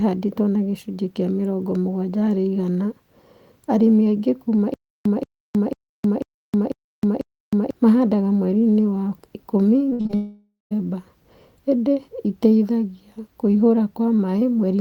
ĩhandĩtwo na gĩcunjĩ kĩa mĩrongo mũgwaja harĩ igana. Arĩmi aingĩ kuma mahadaga mweri-inĩ wa ikumi nginya Dithemba. Indĩ iteithagia kuihura kwa mai mweri-inĩ